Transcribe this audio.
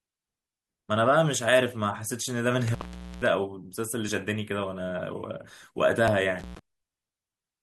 ما انا بقى مش عارف ما حسيتش ان ده من او المسلسل اللي شدني كده وانا و- وقتها يعني